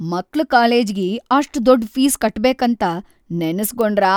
ಮಕ್ಳ ಕಾಲೇಜಿಗಿ ಅಷ್ಟ್‌ ದೊಡ್ಡ್‌ ಫೀಸ್‌ ಕಟ್ಟಬೇಕಂತ ನೆನಸ್ಗೊಂಡ್ರ